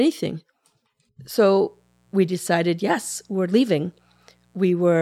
anything. So we decided, yes, we're leaving. We were,